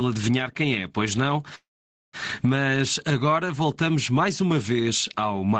adivinhar quem é, pois não? Mas agora voltamos mais uma vez ao